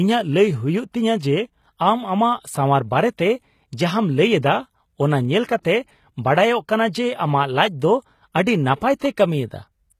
ᱤᱧᱟᱜ ᱞᱟᱹᱭ ᱦᱩᱭᱩᱜ ᱛᱤᱧᱟᱹ ᱡᱮ, ᱟᱢ ᱟᱢᱟᱜ ᱥᱟᱶᱟᱨ ᱵᱟᱨᱮᱛᱮ ᱡᱟᱦᱟᱸᱢ ᱞᱟᱹᱭ ᱮᱫᱟ, ᱚᱱᱟ ᱧᱮᱞ ᱠᱟᱛᱮ ᱵᱟᱰᱟᱭᱚᱜ ᱠᱟᱱᱟ ᱡᱮ ᱟᱢᱟᱜ ᱞᱟᱡ ᱫᱚ ᱟᱹᱰᱤ ᱱᱟᱯᱟᱭ ᱛᱮᱭ ᱠᱟᱹᱢᱤ ᱮᱫᱟ ᱾